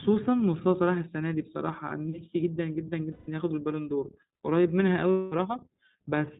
وخصوصا مصطفى صلاح السنه دي بصراحه أنا نفسي جدا جدا جدا ياخد البالون دور قريب منها قوي بصراحه بس